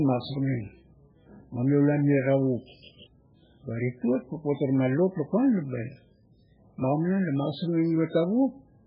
ga tituopt papot ara ma lop lakuan laba magamanang la magasarmeng miro tavukup,